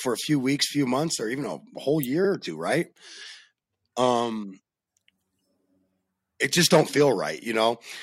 for a few weeks, few months, or even a whole year or two, right? Um, it just don't feel right, you know.